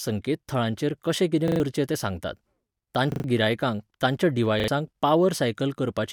संकेतथळांचेर कशें कितें करचें तें सांगतात. तांच्या गिरायकांक, तांच्या डिव्हायसांक, पावर सायकल करपाची